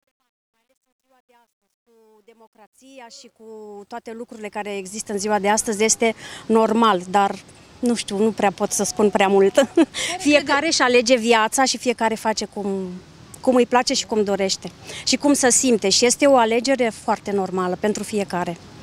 problematic, mai ales în ziua de astăzi, cu democrația și cu toate lucrurile care există în ziua de astăzi, este normal, dar nu știu, nu prea pot să spun prea mult. Fiecare își alege viața și fiecare face cum, cum îi place și cum dorește și cum să simte și este o alegere foarte normală pentru fiecare.